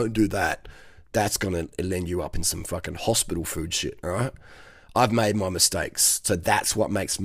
do that. That's going to land you up in some fucking hospital food shit, all right? I've made my mistakes, so that's what makes